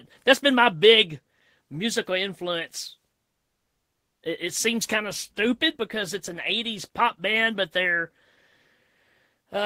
that's been my big musical influence. It, it seems kind of stupid because it's an 80s pop band, but they're